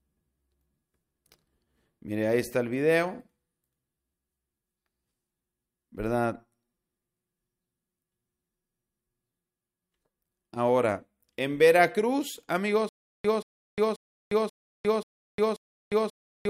Mire, ahí está el video. ¿Verdad? Ahora, en Veracruz, amigos, porque